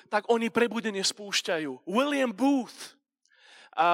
tak oni prebudenie spúšťajú. William Booth, a